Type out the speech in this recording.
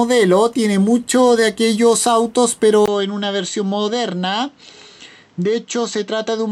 modelo tiene mucho de aquellos autos pero en una versión moderna de hecho se trata de un